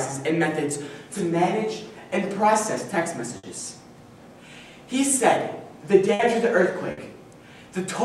in methods to manage and process text messages. He said, the day after the earthquake, the total